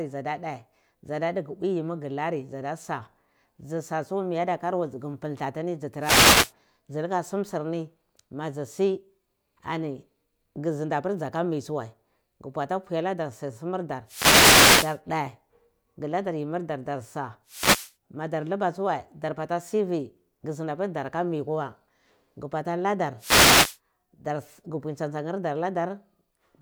dzada dhe dzada dhe gu pwi yini gu lari dzadasa dzu sa tsu mi adiy akar wai gu mpilhba tini dzi tara luba dzu luka sum surni madzi si ga zhindi apir dzaka mi tsuwa gu bata pwi aladar sur sumar dar dar dheh guladar yimmirdar dar samadar luba tsuwai dur bata tsire dizindi apir dara akami kum a ghu pata nadar dar ghu mpwi tsantsan nyir dar aladar